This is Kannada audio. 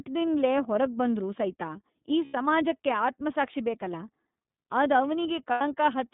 ಚಟದ್ಲಿಂದ್‌ ಹೊರಗ್ಬಂದ್ರೂ ಸೈತ ಈ ಸಮಾಜಕ್ಕ ಆತ್ಮ್‌ಸಾಕ್ಷಿ ಬೇಕಲಾ, ಅದ್ ಅವನಿಗಿ ಕಳಂಕ